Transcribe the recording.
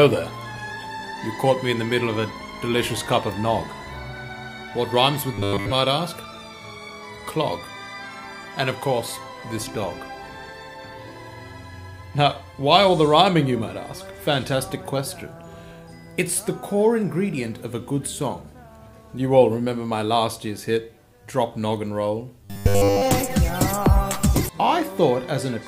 there. You caught me in the middle of a delicious cup of nog. What rhymes with nog, you might ask? Clog. And of course, this dog. Now, why all the rhyming, you might ask? Fantastic question. It's the core ingredient of a good song. You all remember my last year's hit, Drop Nog and Roll? thought, as an